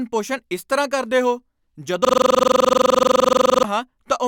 ਪੋਸ਼ਣ ਇਸ ਤਰ੍ਹਾਂ ਕਰਦੇ ਹੋ? ਜਦੋਂ ਹਾਂ ਤਾਂ ਉਹ